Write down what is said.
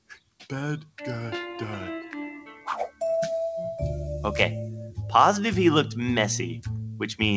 Bad guy die. Okay. Positive he looked messy, which means